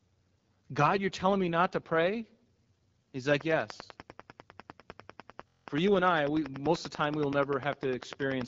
God, you're telling me not to pray? He's like, Yes. For you and I, we, most of the time we will never have to experience